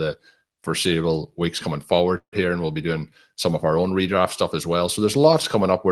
the foreseeable weeks coming forward here, and we'll be doing some of our own redraft stuff as well. So there's lots coming up. We're